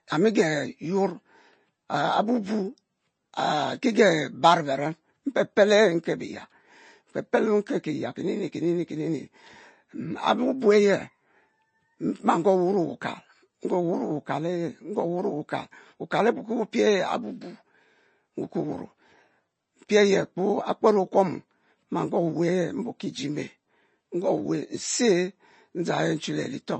Ami ye yuor abubu ari ki ge bano beren, mpe pel nka biya, mpepel ehe nke-ki biya keni ni keni ni keni ni abubu aye nma goh wu'wuro wukal nwuno wuno wukal aye nguo wuno wukal, wukal, wukal abu ki epie ehe abubu, nwuro ki wuro, opie aye kpoo akpero okuomu nmma guo we-ehe mburki iji-eme, nguo we, iste ndzang ehe nchule litoh,